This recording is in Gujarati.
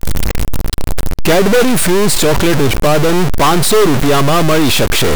કૅડબરી ફ્યુઝ ચૉકલેટ ઉત્પાદન પાંચસો રૂપિયામાં મળી શકશે